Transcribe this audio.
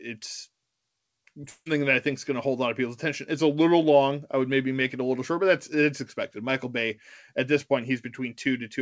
it's something that I think is going to hold a lot of people's attention. It's a little long. I would maybe make it a little short, but that's it's expected. Michael Bay, at this point, he's between two to two